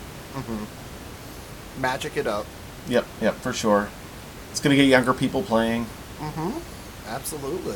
Mm-hmm. Magic it up. Yep, yep, for sure. It's gonna get younger people playing. Mm-hmm. Absolutely.